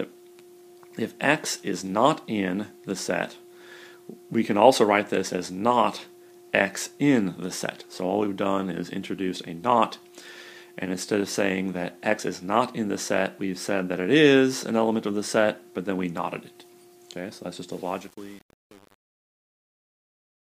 If x is not in the set, we can also write this as not x in the set. So all we've done is introduce a not, and instead of saying that x is not in the set, we've said that it is an element of the set, but then we knotted it. Okay, so that's just a logically equivalent statement.